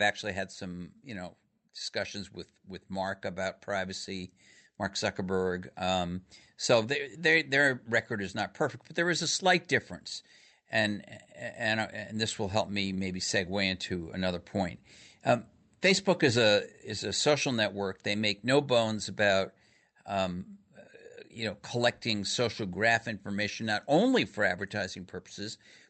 actually had some you know discussions with with Mark about privacy Mark Zuckerberg. Um, so their their record is not perfect, but there is a slight difference. And, and, and this will help me maybe segue into another point. Um, Facebook is a, is a social network. They make no bones about, um, you know, collecting social graph information, not only for advertising purposes,